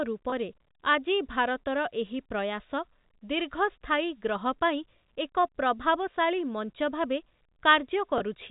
ରୂପରେ ଆଜି ଭାରତର ଏହି ପ୍ରୟାସ ଦୀର୍ଘସ୍ଥାୟୀ ଗ୍ରହ ପାଇଁ ଏକ ପ୍ରଭାବଶାଳୀ ମଂଚ ଭାବେ କାର୍ଯ୍ୟ କରୁଛି